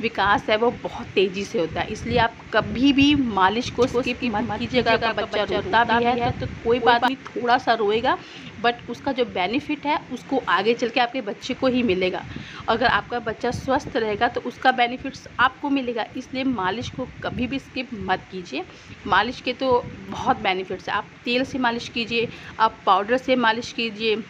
विकास है वो बहुत तेज़ी से होता है इसलिए आप कभी भी मालिश को स्किप मत कीजिए अगर आपका बच्चा रोता भी है तो कोई बात नहीं थोड़ा सा रोएगा बट उसका जो बेनिफिट है उसको आगे चल के आपके बच्चे को ही मिलेगा अगर आपका बच्चा स्वस्थ रहेगा तो उसका बेनिफिट्स आपको मिलेगा इसलिए मालिश को कभी भी स्किप मत कीजिए मालिश के तो बहुत बेनिफिट्स है आप तेल से मालिश कीजिए आप पाउडर से मालिश कीजिए